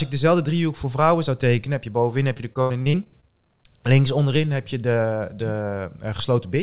ik dezelfde driehoek voor vrouwen zou tekenen, heb je bovenin heb je de koningin. Links onderin heb je de, de eh, gesloten